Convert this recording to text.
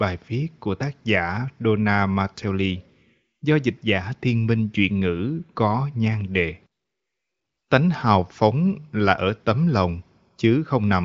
bài viết của tác giả Donna Martelli do dịch giả thiên minh chuyện ngữ có nhan đề. Tánh hào phóng là ở tấm lòng, chứ không nằm